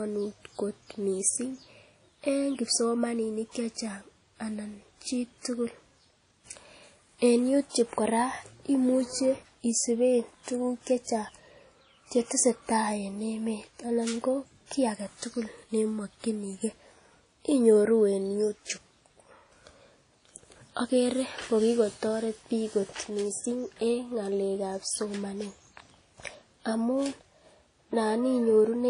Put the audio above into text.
komonut kot mising en kipsomaninik che chang anan chitugul en youtube kora imuche isiben tuguk che chang che tesetai en emet anan ko kiy age tugul ne imokinigeinyoru en youtube. Agere ko kigotoret biik kot mising en ng'alekab somanet amun, nan inyorunen